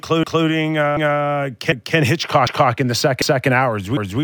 including uh, Ken Hitchcock in the second hours. We've